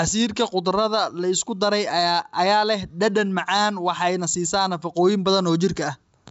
Casiirka khudradda la isku daray ayaa leh dhadhan macaan waxayna siisaa nafaqooyin badan oo jirka ah.